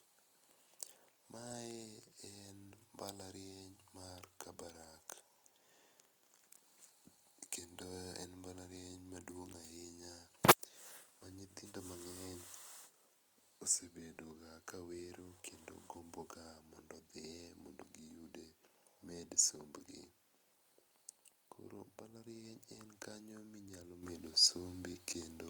Mae en mbalariany mar Kabarak kendo en mbalariany maduong' ahinya ma nyithindo mang'eny osebedoga ka wero kendo gomboga mondo odhiye mondo giyude gimed sombgi. Koro mbalariany en kanyo minyalo medo sombi kendo